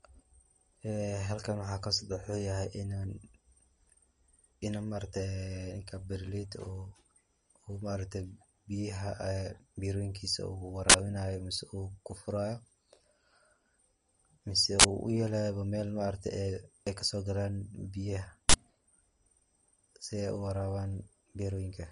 Halkan waxaa kasocdaa waxaa weeyan, in ninkan beeraleyda ah uu biyaha beeroyinkiisa waraabinaayo mise uu kufuraayo, mise uu uyeelayo meel aay kasoo galaan biyaha, si aay uwaraaban beeroyinka.